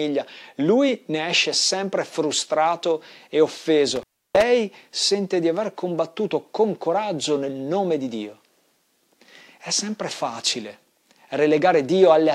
famiglia. Lui ne esce sempre frustrato e offeso. Lei sente di aver combattuto con coraggio nel nome di Dio. È sempre facile relegare Dio alle